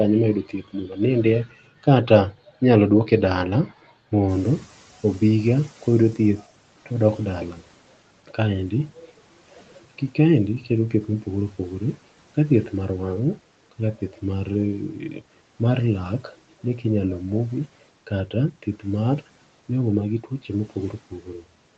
kanyo moyude thieth mondo onindie, kata inyalo duoke dala mondo obiga koyudo thieth to odok dala. Kaendi ,kaendi thieth mopogore opogore ka thieth mar wang', kaka thieth mar mar lak ne kinyalo muki kata thieth mar jogo manigi tuoche mopogore opogore.